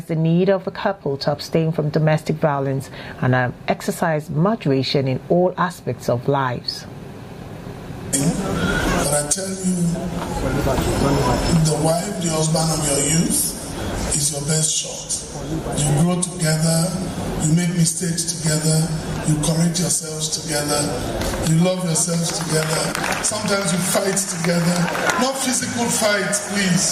the need of the couple to abstain from domestic violence and um, exercise moderation in all aspects of lives. I tell you, the wife, the husband of your youth, your best shot. You grow together, you make mistakes together, you correct yourselves together, you love yourselves together. Sometimes you fight together. Not physical fights, please.